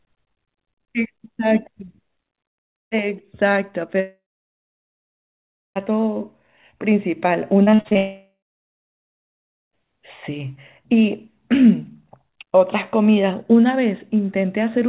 Exacto, exacto, pero plato principal, una cena Sí, y otras comidas. Una vez intenté hacer